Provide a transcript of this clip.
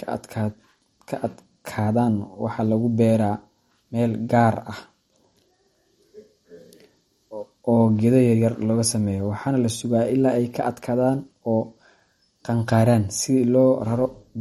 ka adkaadaan oo qaangaraan si loogu raro